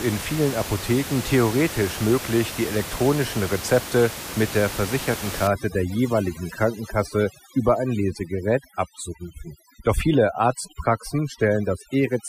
in vielen Apotheken theoretisch möglich, die elektronischen Rezepte mit der versicherten Karte der jeweiligen Krankenkasse über ein Lesegerät abzurufen. Doch viele Arztpraxen stellen das E-Rezept